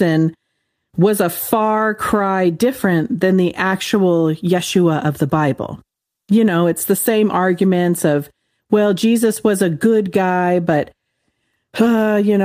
in was a far cry different than the actual Yeshua of the Bible. You know, it's the same arguments of, well, Jesus was a good guy, but uh, you know,